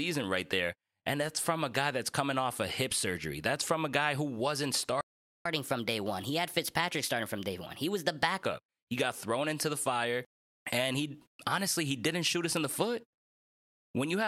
season right there. And that's from a guy that's coming off a hip surgery. That's from a guy who wasn't starting from day one. He had Fitzpatrick starting from day one. He was the backup. He got thrown into the fire, and he honestly he didn't shoot us in the foot. When you have